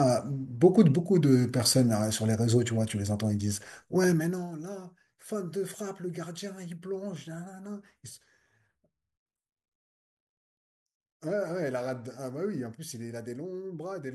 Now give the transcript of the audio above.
beaucoup de, beaucoup de personnes là, sur les réseaux, tu vois, tu les entends, ils disent, Ouais, mais non, là, faute de frappe, le gardien, il plonge, nanana. Ils se- Ouais, ouais, la rate. Ah, bah oui, en plus, il, est- il a des longs bras, des